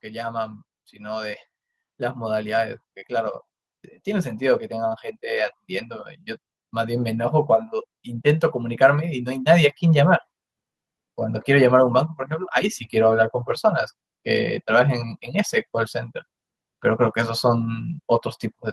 que llaman, sino de las modalidades, que claro, eh, tiene sentido que tengan gente atendiendo. Yo más bien me enojo cuando intento comunicarme y no hay nadie a quien llamar. Cuando quiero llamar a un banco, por ejemplo, ahí sí quiero hablar con personas que trabajen en ese call center, pero creo que esos son otros tipos de